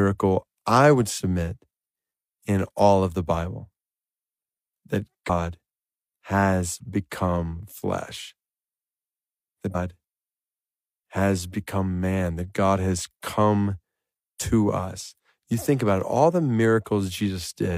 miracle I would submit in all of the Bible that God has become flesh, that God has become man, that God has come to us. You think about it, all the miracles Jesus did